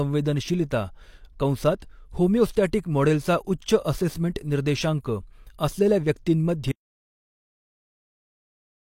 संवेदनशीलता कंसात होमिओस्टॅटिक मॉडेलचा उच्च असेसमेंट निर्देशांक असलेल्या व्यक्तींमध्ये बारा